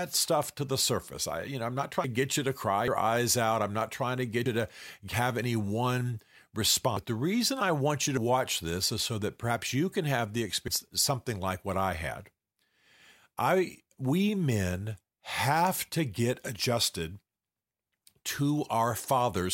that stuff to the surface. I, you know, I'm not trying to get you to cry your eyes out. I'm not trying to get you to have any one response. But the reason I want you to watch this is so that perhaps you can have the experience something like what I had. I we men have to get adjusted to our fathers